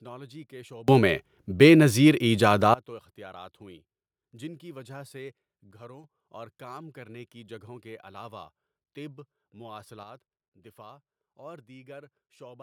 technology کے شعبوں میں بےنظیر ایجادات و اختیارات ہوئیں جن کی وجہ سے گھروں اور کام کرنے کی جگہوں کے علاوہ طب مواصلات دفاع اور دیگر شعبہ